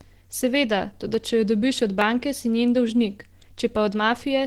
Seveda, toda če jo dobiš od banke, si njen dolžnik, če pa od mafije,